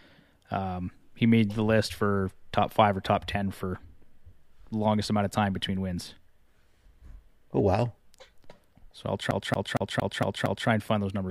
um, he made the list for top five or top ten for the longest amount of time between wins. Oh wow! So I'll try and find those numbers